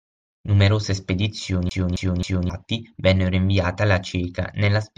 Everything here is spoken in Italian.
Numerose spedizioni, infatti, vennero inviate alla cieca, nella